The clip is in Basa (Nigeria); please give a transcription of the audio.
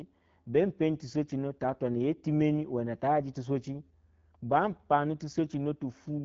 bene tu sohino ta twanaye’ tememi uwane ya yaje etusoki, ba banatu solino tu fulo